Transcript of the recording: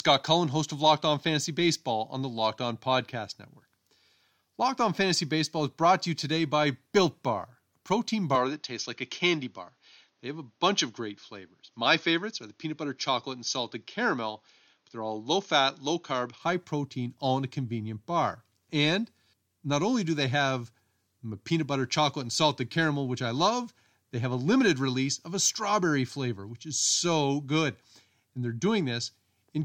Scott Cullen, host of Locked On Fantasy Baseball on the Locked On Podcast Network. Locked On Fantasy Baseball is brought to you today by Built Bar, a protein bar that tastes like a candy bar. They have a bunch of great flavors. My favorites are the peanut butter chocolate and salted caramel, but they're all low fat, low carb, high protein, all in a convenient bar. And not only do they have peanut butter chocolate and salted caramel, which I love, they have a limited release of a strawberry flavor, which is so good and they're doing this in